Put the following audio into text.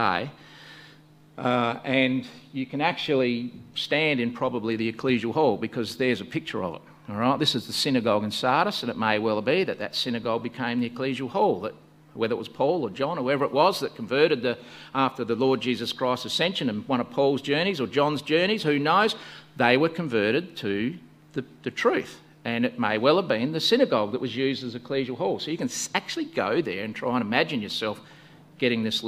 today uh, and you can actually stand in probably the ecclesial hall because there's a picture of it. All right, this is the synagogue in Sardis, and it may well be that that synagogue became the ecclesial hall. That, whether it was Paul or John or whoever it was that converted the, after the Lord Jesus Christ's ascension and one of Paul's journeys or John's journeys, who knows, they were converted to the, the truth. And it may well have been the synagogue that was used as ecclesial hall. So you can actually go there and try and imagine yourself getting this